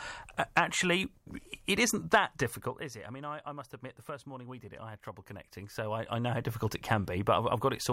Uh, actually, it isn't that difficult, is it? I mean, I, I, must admit, the first morning we did it, I had trouble connecting, so I, I know how difficult it can be, but I've, I've got it